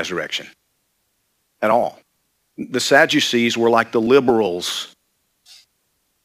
resurrection at all. The Sadducees were like the liberals